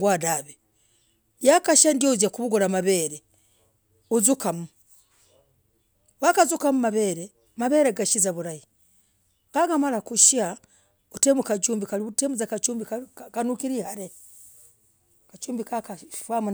dahvee. yakashiandio. uzizakuvugulah. maver uzukemoo. wakazummm, maver maver gashie vuzaa vulai. gakamalah, gushiah. utemm. gachumbii, kirahar gachumb utumm